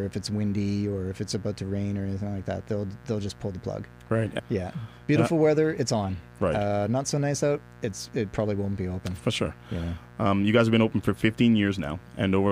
if it's windy or if it's about to rain or anything like that. They'll they'll just pull the plug. Right. Yeah. Beautiful uh, weather. It's on. Right. Uh, not so nice out. It's it probably won't be open for sure. Yeah. Um, you guys have been open for 15 years now, and over